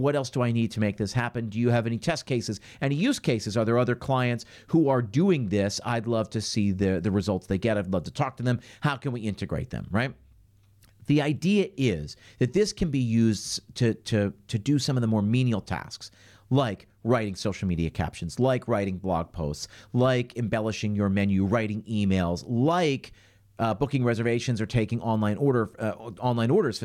what else do I need to make this happen? Do you have any test cases? Any use cases? Are there other other clients who are doing this, I'd love to see the, the results they get. I'd love to talk to them. How can we integrate them, right? The idea is that this can be used to, to, to do some of the more menial tasks, like writing social media captions, like writing blog posts, like embellishing your menu, writing emails, like uh, booking reservations or taking online order uh, online orders,